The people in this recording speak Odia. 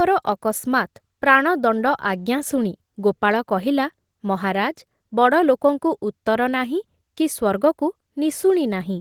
ଅକସ୍ମାତ୍ ପ୍ରାଣ ଦଣ୍ଡ ଆଜ୍ଞା ଶୁଣି ଗୋପାଳ କହିଲା, ମହାରାଜ୍ ବଡ଼ ଲୋକଙ୍କୁ ଉତ୍ତର ନାହିଁ କି ସ୍ୱର୍ଗକୁ ନିଶୁଣି ନାହିଁ ।